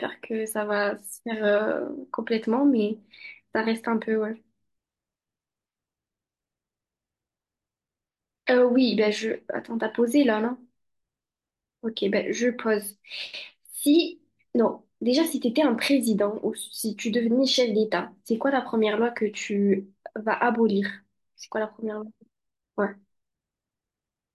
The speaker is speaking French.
que ça va se faire euh, complètement, mais ça reste un peu, ouais. Euh, oui, bah je... Attends, t'as posé là, non? Ok, ben je pose. Si, non, déjà si tu étais un président ou si tu devenais chef d'État, c'est quoi la première loi que tu vas abolir? C'est quoi la première loi? Ouais.